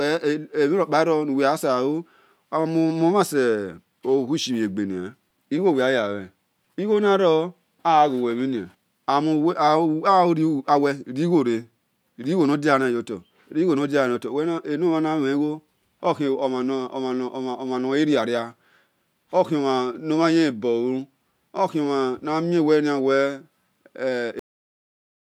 emhirokpa ro nuwel yan sa lu agha muo mhan sowi shimhie gbe nia igho wel yan ya iue igho na ro agha ghu wel bhi nia aghe wu wel righo re-righo nor diania yo-tor eno-mhan na-mhen gho okhi omhan nor ghi ria-ria okhion mhan nor mhan ye-lebor iu-okhio mhan namie wenia wel